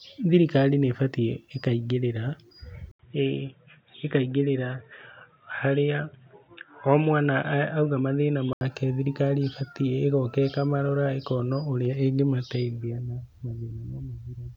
thirikari nĩ ibatiĩ ĩkaingĩrĩra, ĩkaingĩrĩra harĩa o mwana auga mathĩna make, thirikari ĩbatiĩ ĩgoka ĩkamarora, ĩkona ũrĩa ĩngĩmateithia na mathĩna no mathira